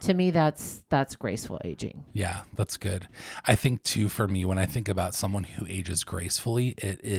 To me that's that's graceful aging. Yeah, that's good. I think too for me when I think about someone who ages gracefully, it